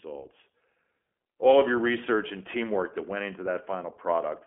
results. All of your research and teamwork that went into that final product